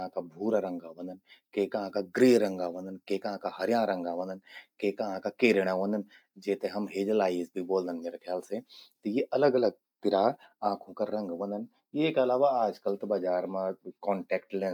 आंखा भूरा रंगा व्हंदन, केका आंखा ग्रे रंगा व्हंदन, केका आंखा हर्यां रंगा व्हंदन, केका आंखा केरण्या व्हंदन, जेते हम हेज़ल आइज़ भी ब्वोलदन म्येरा ख्याल से। त यि अलग अलग तिरा आंखूं का रंग व्हंदन। येका अलावा त आजकल बजार मां कॉन्टेक्ट लैंस